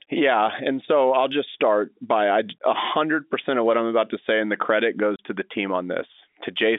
Yeah. And so I'll just start by I, 100% of what I'm about to say, and the credit goes to the team on this to